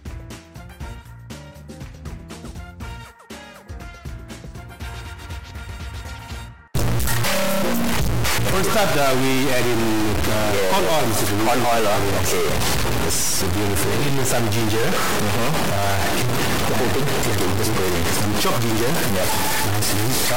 For start, uh, we add in uh, yes. corn oil, Mr. Kuhu. Corn oil, corn oil yes. okay. It's beautiful. Mm. Add in some ginger. Mm -hmm. uh, okay. The whole uh, thing? Yeah, okay, the whole you just put it in. Some chopped ginger. Yep. nicely chopped.